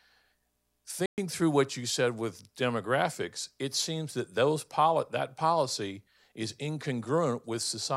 Thinking through what you said with demographics, it seems that those poli- that policy is incongruent with